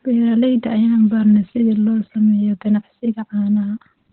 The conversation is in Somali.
Beeralayda ayaa baranaya sida loo sameeyo ganacsiga caanaha.